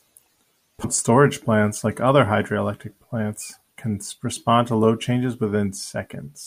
Pumped storage plants, like other hydroelectric plants, can respond to load changes within seconds.